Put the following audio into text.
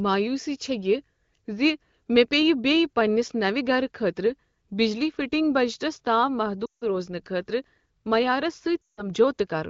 مایوسی چھے یہ زِ مےٚ پیٚیہِ بے پننس نٔوِ گرٕ خٲطرٕ بجلی فٹنگ بجٹس تام محدود روزنہٕ خٲطرٕ معیارس سٕتۍ سمجوتہٕ کرُن۔